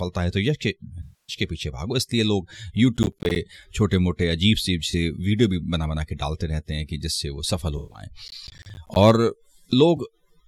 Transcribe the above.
है तो यश के के पीछे भागो इसलिए लोग यूट्यूब पे छोटे मोटे अजीब सी से वीडियो भी बना बना के डालते रहते हैं कि जिससे वो सफल हो पाए और लोग